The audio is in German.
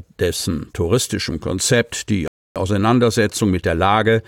dessen touristischem Konzept die Auseinandersetzung mit der Lage,